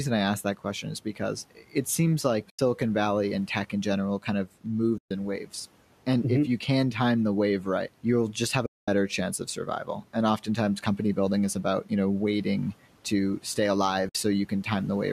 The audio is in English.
reason I asked that question is because it seems like Silicon Valley and tech in general general kind of moves in waves. And mm-hmm. if you can time the wave right, you'll just have better chance of survival. And oftentimes, company building is about you know waiting to stay alive so you can time the wave